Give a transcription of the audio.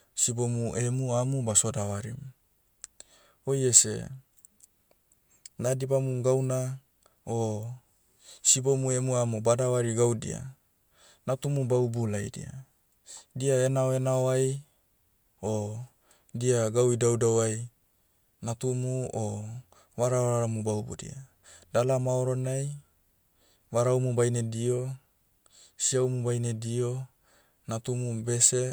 Sibomu emu amu baso davarim. Oi ese, naha dibamum gauna, o, sibomu emu amo badavari gaudia, natumu baubu laidia. Dia henao henaoai, o, dia gau idaudau ai, natumu o, varavaramu baubudia. Dala maoronai, varahumu baine diho, siahumu baine diho, natumu bese